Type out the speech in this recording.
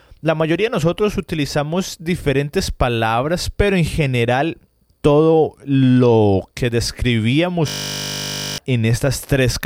La mayoría de nosotros utilizamos diferentes palabras, pero en general todo lo que describíamos en estas tres